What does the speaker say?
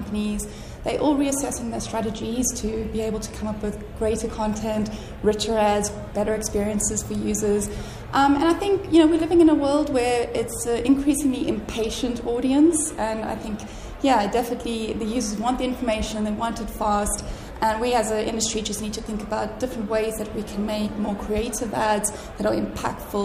companies, they're all reassessing their strategies to be able to come up with greater content, richer ads, better experiences for users. Um, and I think you know we're living in a world where it's an increasingly impatient audience, and I think yeah, definitely the users want the information, they want it fast, and we as an industry just need to think about different ways that we can make more creative ads that are impactful,